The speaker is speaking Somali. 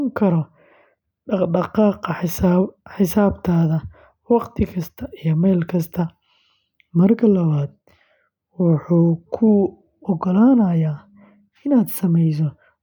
karo dhaqdhaqaaqa xisaabtaada wakhti kasta iyo meel kasta; marka labaad, wuxuu kuu ogolaanayaa inaad samayso